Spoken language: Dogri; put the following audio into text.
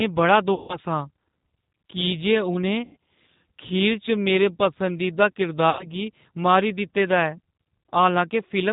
बड़ा दुआस आं, की जे उʼनें खीर च मेरे पसंदीदा किरदार गी मारी दित्ते दा ऐ, हालां-के फिल्म